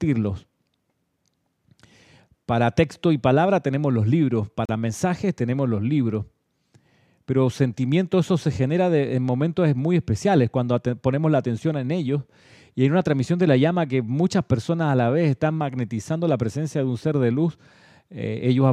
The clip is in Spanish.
sentirlos. Para texto y palabra tenemos los libros, para mensajes tenemos los libros, pero sentimiento eso se genera en momentos muy especiales, cuando ponemos la atención en ellos y en una transmisión de la llama que muchas personas a la vez están magnetizando la presencia de un ser de luz, eh, ellos